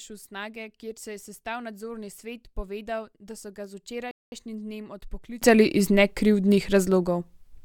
Snage, kjer se je sestal nadzorni svet, povedal, da so ga z včerajšnjim dnem odpoklicali iz nekrivdnih razlogov.